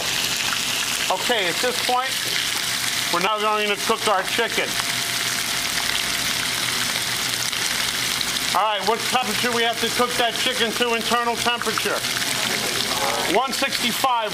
Okay, at this point, we're now going to cook our chicken. All right, what temperature we have to cook that chicken to internal temperature? 165,